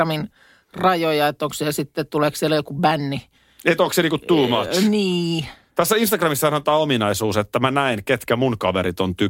rajoja, että onko siellä sitten, tuleeko siellä joku bänni? Että onko se niinku too much? Niin. Tässä Instagramissa on tämä ominaisuus, että mä näen, ketkä mun kaverit on